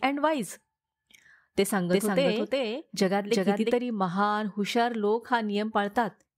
and wise ते सांगत होते जगातले कितीतरी महान हुशार लोक हा नियम पाळतात